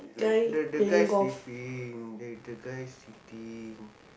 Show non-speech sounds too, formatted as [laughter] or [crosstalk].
[noise] the the guy sleeping the the guy sitting